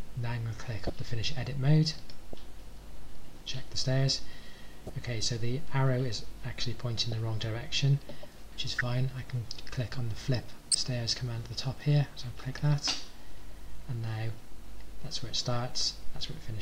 Now I'm going to click the finish edit mode, check the stairs. Okay, so the arrow is actually pointing in the wrong direction, which is fine. I can click on the flip stairs command at the top here, so I'll click that and now that's where it starts that's where it